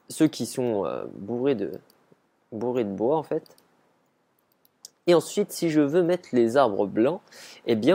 ceux qui sont euh, bourrés, de, bourrés de bois en fait. Et ensuite, si je veux mettre les arbres blancs, eh bien